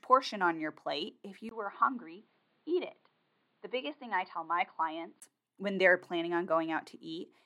portion on your plate. If you were hungry, eat it. The biggest thing I tell my clients when they're planning on going out to eat